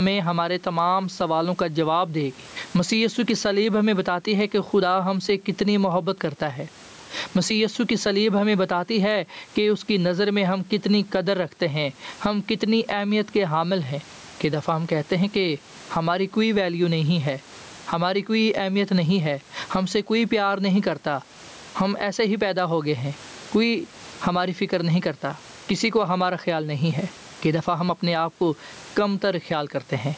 ہمیں ہمارے تمام سوالوں کا جواب دے گی مسیح یسو کی سلیب ہمیں بتاتی ہے کہ خدا ہم سے کتنی محبت کرتا ہے مسی یسو کی سلیب ہمیں بتاتی ہے کہ اس کی نظر میں ہم کتنی قدر رکھتے ہیں ہم کتنی اہمیت کے حامل ہیں کہ دفعہ ہم کہتے ہیں کہ ہماری کوئی ویلیو نہیں ہے ہماری کوئی اہمیت نہیں ہے ہم سے کوئی پیار نہیں کرتا ہم ایسے ہی پیدا ہو گئے ہیں کوئی ہماری فکر نہیں کرتا کسی کو ہمارا خیال نہیں ہے کئی دفعہ ہم اپنے آپ کو کم تر خیال کرتے ہیں